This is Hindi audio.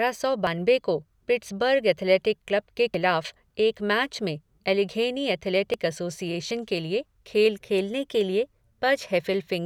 सौ बानबे को पिट्सबर्ग एथलेटिक क्लब के खिलाफ़ एक मैच में एलेघेनी एथलेटिक एसोसिएशन के लिए खेल खेलने के लिए पज हेफ़िलफ़िंगर